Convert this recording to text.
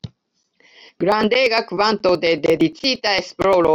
Grandega kvanto de dediĉita esploro